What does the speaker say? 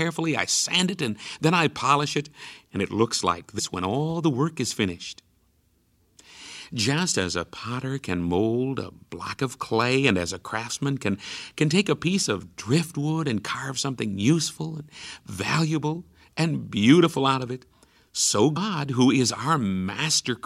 carefully, I sand it, and then I polish it, and it looks like this when all the work is finished. Just as a potter can mold a block of clay, and as a craftsman can, can take a piece of driftwood and carve something useful and valuable and beautiful out of it, so God, who is our master